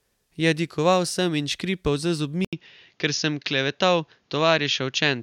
Jadikoval sem in škripal z zobmi, ker sem klevetal tovariša učenca.